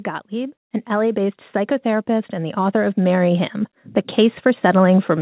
Gottlieb, an LA based psychotherapist and the author of Marry Him The Case for Settling for